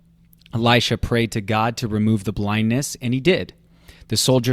Elisha prayed to God to remove the blindness, and he did. The soldiers